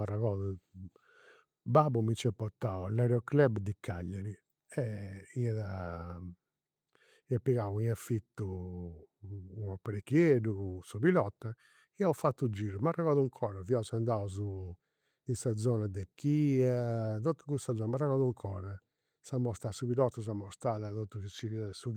m'arregodada, babbu mi nc'iat portau a s'aereo club di Cagliari e iat iat pigau in affitu u' aparecchieddu, su pilota e fatu u' giru. M'arregodu 'ncora, fiaus andaus in sa zona de Chia, totu cussa zona, m'arregodu 'ncora. S'amostat, su pilota s'amostat totu su chi nci fiat, su